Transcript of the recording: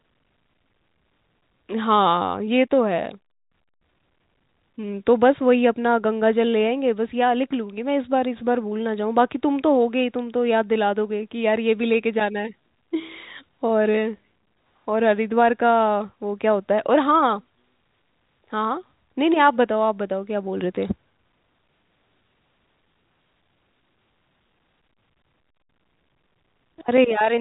हाँ ये तो है हम्म, तो बस वही अपना गंगा जल ले आएंगे बस यार लिख लूंगी मैं इस बार इस बार भूल ना जाऊं बाकी तुम तो हो गई तुम तो याद दिला दोगे कि यार ये भी लेके जाना है और और हरिद्वार का वो क्या होता है और हाँ हाँ नहीं नहीं आप बताओ आप बताओ क्या बोल रहे थे अरे यार